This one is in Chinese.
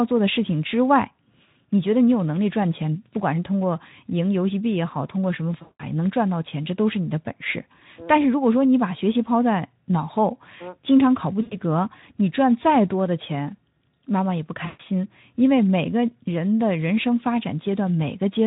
做的事情之外，你觉得你有能力赚钱，不管是通过赢游戏币也好，通过什么方也能赚到钱，这都是你的本事。但是如果说你把学习抛在脑后，经常考不格，你赚再多的钱。妈妈也不开心，因为每个人的人生发展阶段，每个阶